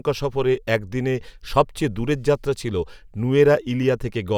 সফরে একদিনে সবচেয়ে দূরের যাত্রা ছিল নূয়েরা ইলিয়া থেকে